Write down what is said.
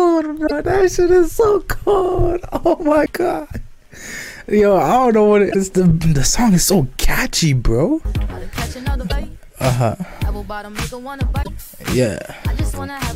bro. That shit is so cold. Oh my god. Yo, I don't know what it is. The the song is so catchy, bro. Uh huh. Yeah.